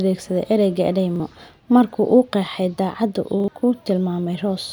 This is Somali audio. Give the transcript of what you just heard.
adeegsaday ereyga "eedeymo" markii uu qeexayay dhacdada uu ku tilmaamay Rose.